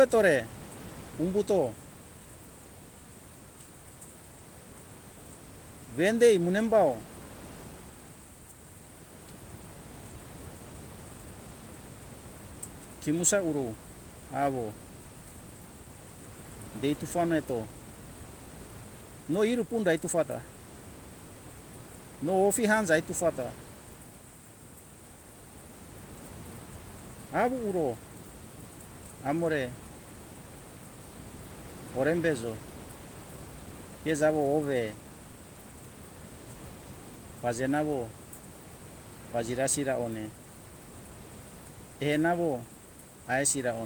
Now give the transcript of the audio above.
tore umbuto vendei munembau timo ta urou awo deitu fane to mo iru pundo itu fatao ofi avta itu fata awu uro amore orembejo ke jawo ove pazenawo pazira siraone ke nawo ai siraone